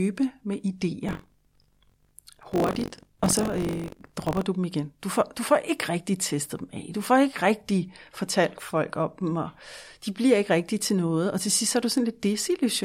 med idéer hurtigt, og så øh, dropper du dem igen. Du får, du får ikke rigtig testet dem af. Du får ikke rigtig fortalt folk om dem, og de bliver ikke rigtig til noget. Og til sidst så er du sådan lidt desillusioneret